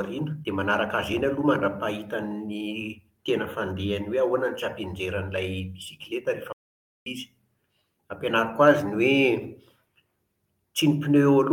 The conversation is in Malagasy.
aoriana. Dia manaraka azy eny aloha mandra-pahitany ny fandehany hoe ahoana no tsy hampianjera an'ilay bisikileta rehefa izy. Ampianariko azy ny hoe tsy ny pneu eo aloha